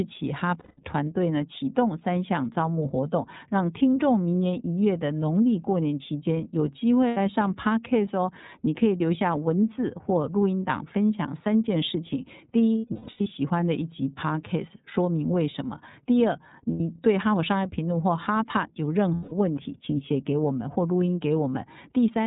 起，哈团队呢启动三项招募活动，让听众明年一月的农历过年期间有机会来上 p a r c a s e 哦。你可以留下文字或录音档分享三件事情：第一，你最喜欢的一集 p a r c a s e 说明为什么；第二，你对哈姆商业评论或哈帕有任问题，请写给我们或录音给我们；第三，